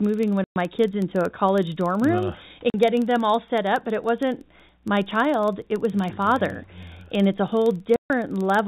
moving one my kids into a college dorm room uh. and getting them all set up, but it wasn't my child, it was my father. And it's a whole different